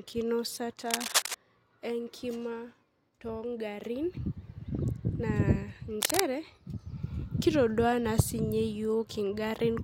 enkinosata enkima tongarrin naa nchere kitodua naa sinye yiok ingarrin